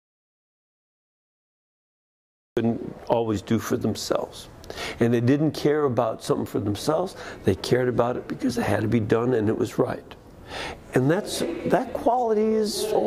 couldn't always do for themselves. And they didn't care about something for themselves, they cared about it because it had to be done and it was right. And that's, that quality is also